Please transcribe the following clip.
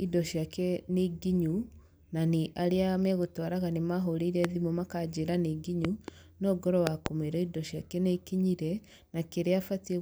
indo ciake nĩ nginyu, na nĩ arĩa megũtwaraga nĩ mahũrĩire thimũ makanjĩra nĩ nginyu, no ngorwo wa kũmũĩra indo ciake nĩ ikinyire, na kĩrĩa abatiĩ